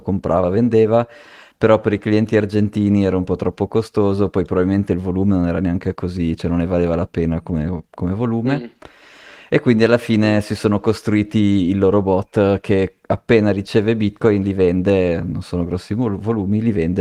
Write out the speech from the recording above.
comprava, vendeva, però per i clienti argentini era un po' troppo costoso, poi probabilmente il volume non era neanche così, cioè non ne valeva la pena come, come volume. Mm. E quindi alla fine si sono costruiti il loro bot che appena riceve bitcoin li vende, non sono grossi volumi, li vende